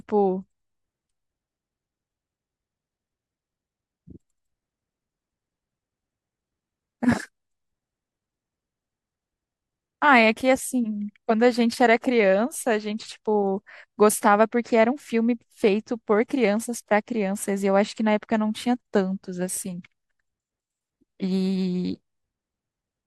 tipo. Ah, é que assim, quando a gente era criança, a gente, tipo, gostava porque era um filme feito por crianças para crianças, e eu acho que na época não tinha tantos, assim. E,